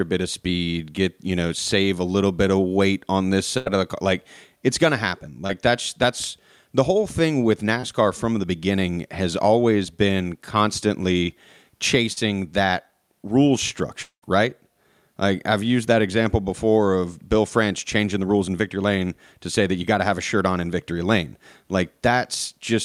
bit of speed get you know save a little bit of weight on this side of the car like it's going to happen like that's that's the whole thing with nascar from the beginning has always been constantly chasing that rule structure right like I've used that example before of Bill France changing the rules in victory lane to say that you got to have a shirt on in victory lane. Like that's just